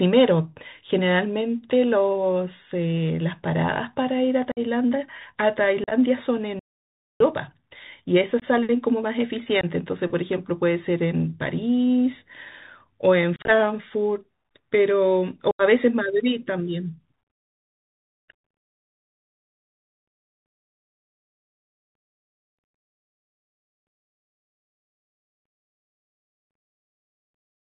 primero. Generalmente los, eh, las paradas para ir a Tailandia, a Tailandia son en Europa. Y esas salen como más eficientes. Entonces, por ejemplo, puede ser en París o en Frankfurt, pero, o a veces Madrid también.